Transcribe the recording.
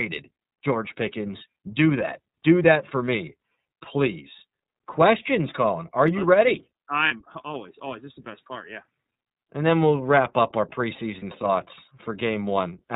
traded. George Pickens, do that. Do that for me, please. Questions, Colin. Are you ready? I'm always, always. This is the best part. Yeah. And then we'll wrap up our preseason thoughts for game one